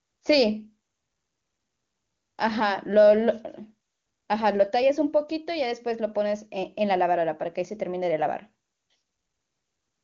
Sí, ajá, lo, lo- ajá, lo tallas un poquito y ya después lo pones en, en la lavadora para que ahí se termine de lavar.